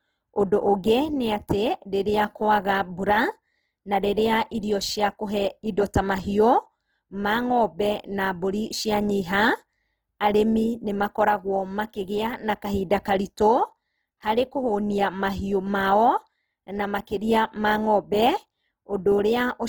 Ũndũ ũngĩ nĩ atĩ rĩrĩa kwaga mbura na rĩrĩa irio cia kũhe indo ta mahiũ ma ng'ombe na mbũri cianyiha, arĩmi nĩmakoragwo makĩgĩa na kahinda karitũ harĩ kũhũnia mahiũ mao na makĩria ma ng'ombe, ũndũ ũrĩa